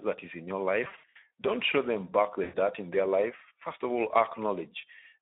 that is in your life. Don't show them back the dirt in their life. First of all, acknowledge